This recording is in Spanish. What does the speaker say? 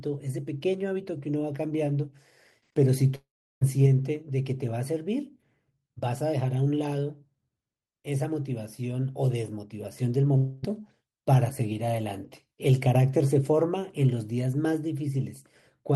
ese pequeño hábito que uno va cambiando. Pero si tú consciente de que te va a servir, vas a dejar a un lado esa motivación o desmotivación del momento para seguir adelante. El carácter se forma en los días más difíciles,